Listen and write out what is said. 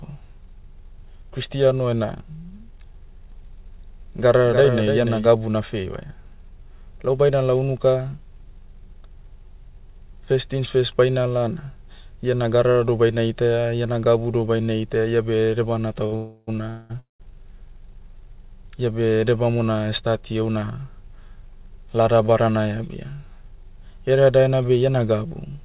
kristiano ena, gadara dainai iana gabu na feivaia. Lau bainala unuka, first things first bainala na, iena gadara doh baina itaia iena gabu doh baina itaia iabe edebana tauna, iabe ede bamona stati ouna, lada badana eabia. Hereadaena beh iena gabu.